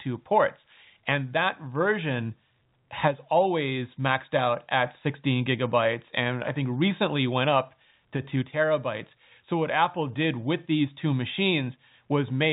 two ports. And that version has always maxed out at 16 gigabytes, and I think recently went up to two terabytes. So, what Apple did with these two machines was